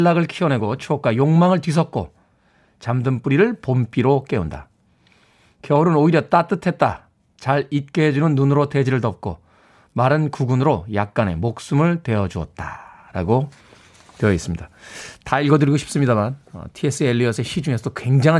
키워내고 추억과 욕망을 뒤섞고 잠든 뿌리를 봄비로 깨운다. 겨울은 오히려 따뜻했다. 잘 잊게 해주는 눈으로 대지를 덮고 마른 구근으로 약간의 목숨을 대어주었다. 라고 되어 있습니다. 다 읽어드리고 싶습니다만 어, T.S. 엘리엇의 시 중에서도 굉장한